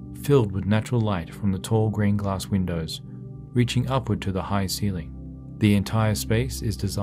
filled with natural light from the tall green glass windows, reaching upward to the high ceiling. The entire space is designed